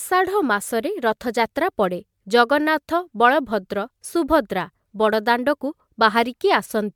ଆଷାଢ଼ ମାସରେ ରଥଯାତ୍ରା ପଡ଼େ ଜଗନ୍ନାଥ ବଳଭଦ୍ର ସୁଭଦ୍ରା ବଡ଼ଦାଣ୍ଡକୁ ବାହାରିକି ଆସନ୍ତି